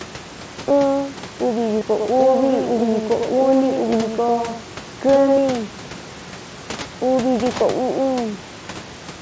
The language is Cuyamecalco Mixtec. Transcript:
uvi uvidi ko uni uvi di kō kɨmí uv dkuun